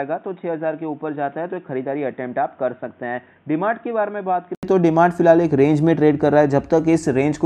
आएगा तो 6000 के ऊपर जाता है तो एक खरीदारी अटेम्प्ट आप कर सकते हैं डिमांड के बारे में बात करें तो डिमांड फिलहाल एक रेंज में ट्रेड कर रहा है जब तक इस रेंज को